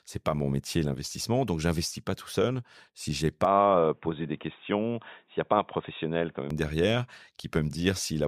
c'est pas mon métier l'investissement, donc j'investis pas tout seul. Si j'ai pas euh, posé des questions, s'il n'y a pas un professionnel quand même derrière qui peut me dire si la